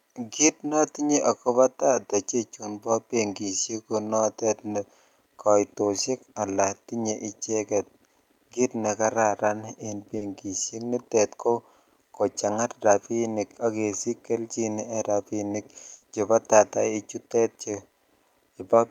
Kit notinye akobo data nebo bengishek ko notet koitoshek ala tinye icheget en bengishek tutet ko kochang rabinik ak kesich jelchin en rabinikvchebo data ichutet chubo